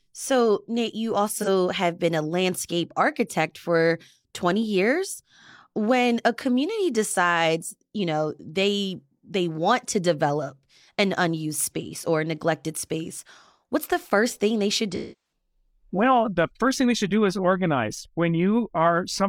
So Nate, you also have been a landscape architect for 20 years. When a community decides, you know, they they want to develop an unused space or a neglected space, what's the first thing they should Well, the first thing we should do is organize. When you are something